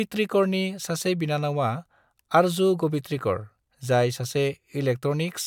ग'बित्रिकरनि सासे बिनानावा आरजु ग'बित्रिकर, जाय सासे इलेक्ट्रनिक्स